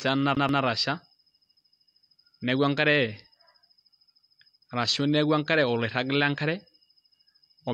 enchan natasha neeku enkare oloirragi lenkare